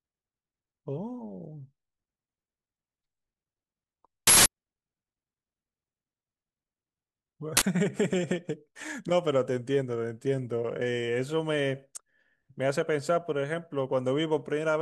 Oh. bu- No, pero te entiendo, te entiendo. Eh, eso me, me hace pensar, por ejemplo, cuando vi por primera